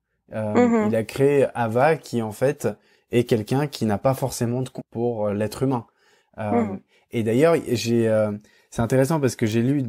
Euh, mhm. Il a créé Ava qui en fait est quelqu'un qui n'a pas forcément de pour euh, l'être humain. Mhm. Et d'ailleurs, j'ai, c'est intéressant parce que j'ai lu